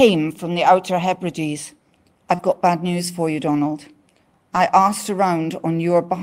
came from the Outer Hebrides. I've got bad news for you, Donald. I asked around on your